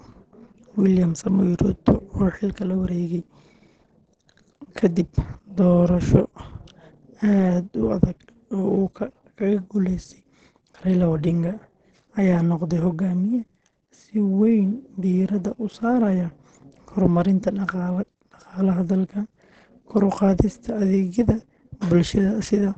William Samoei Ruto, oo xilka la wareegay kadib doorasho aad u adag oo uu kaga guuleystay Raila Odinga, ayaa noqday hoggaamiye si weyn diiradda u saaraya horumarinta dhaqaalaha dalka, kor u qaadista adeegyada bulshada sida